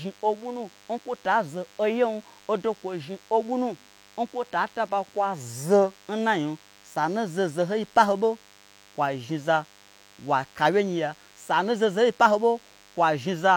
nu nkwota zo oyem odo kwozhni oɓui nu nkwota taba kwa zo nna nyim. Sanu zoho zohoi pa hoɓo kwa zhniza waka awyenyi ya. sanu n zoho zohoi pa hoɓo kwa zhni za